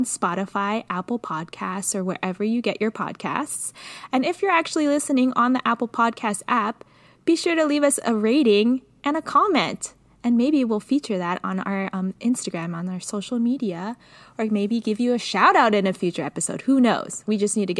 Spotify, Apple Podcasts, or wherever you get your podcasts. And if you're actually listening on the Apple Podcast app, be sure to leave us a rating and a comment. And maybe we'll feature that on our um, Instagram, on our social media, or maybe give you a shout out in a future episode. Who knows? We just need to